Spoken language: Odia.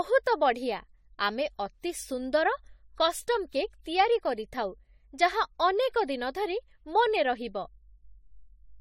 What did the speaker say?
ବହୁତ ବଢ଼ିଆ! ଆମେ ଅତି ସୁନ୍ଦର କଷ୍ଟମ୍ କେକ୍ ତିଆରି କରିଥାଉ, ଯାହା ଅନେକଦିନ ଧରି ମନେରହିବ!